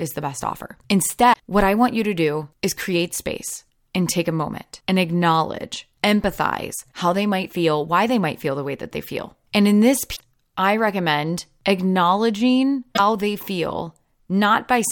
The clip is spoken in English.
is the best offer. Instead, what I want you to do is create space and take a moment and acknowledge, empathize how they might feel, why they might feel the way that they feel. And in this I recommend acknowledging how they feel, not by